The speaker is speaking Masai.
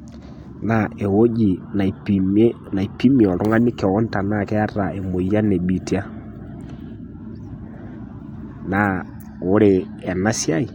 naa ewoji naipimie oltungani kewon tenaa keeta emoyian ee biitia. Naa wore ena siai,